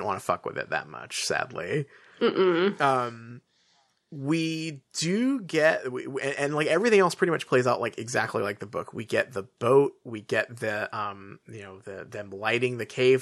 want to fuck with it that much, sadly. Mm-mm. Um we do get we, and, and, like everything else pretty much plays out like exactly like the book we get the boat we get the um you know the them lighting the cave